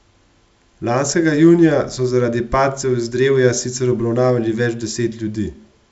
Lanskega junija so zaradi padcev z drevja sicer obravnavali več deset ljudi.